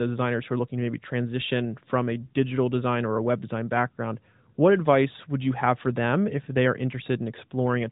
the designers who are looking to maybe transition from a digital design or a web design background, what advice would you have for them if they are interested in exploring a